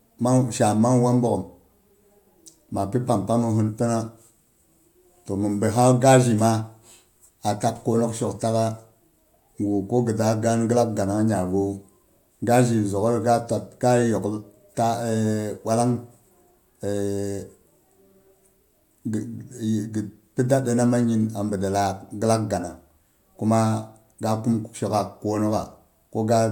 pam mu, sham mang wang bogghom ma pi pam pam mossin pina mhi bihawu ga ji ma a takh kunik shok takha gu ko ghi da gaan ghi ganang nyabiwu gaji zoghaiyu gah tab ga yok ɓwalang g- ghi e ghi pi dade na mang yhin a bhidillakh ghi lak ganang kuma ga kum shokhak konokha ko ga